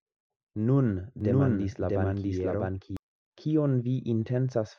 Nun, demandis la bankiero, kion vi intencas